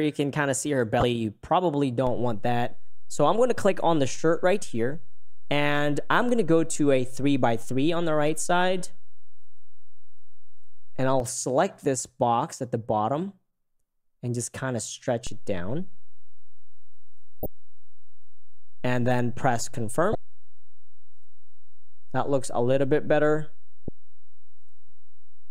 you can kind of see her belly. You probably don't want that. So I'm going to click on the shirt right here. And I'm going to go to a 3 by 3 on the right side. And I'll select this box at the bottom and just kind of stretch it down and then press confirm. That looks a little bit better.